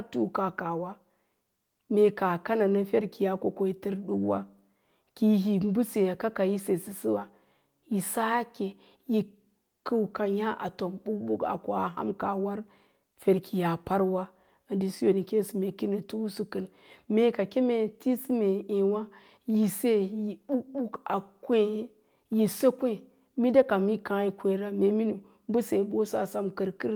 tuuka kaa kaawa mee kaa kabab a fer ko yaa tər duk'wa ki yi hik mbəseyaa kaka yi sesə səba yi sake yi kəu kéeyá atom bukbuk a koa ham ka. War fer ki yaa parwa ndə siyo nə kéésə mee kinirto'usu kən mee ka keme tisə me, ééwa yi se a kwéé yi səkwéé, minda kam yi káá yi kwééra, mee miniu sabəse yaaɓosa sem kərkər